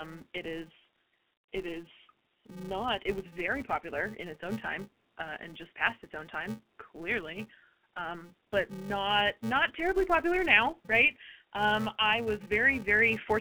Um it is it is not it was very popular in its own time uh, and just past its own time clearly um, but not not terribly popular now right um, i was very very